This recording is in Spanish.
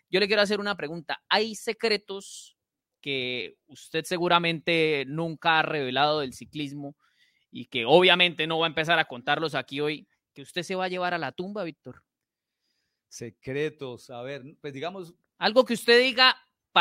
Yo le quiero hacer una pregunta. ¿Hay secretos que usted seguramente nunca ha revelado del ciclismo y que obviamente no va a empezar a contarlos aquí hoy, que usted se va a llevar a la tumba, Víctor? Secretos, a ver, pues digamos... Algo que usted diga,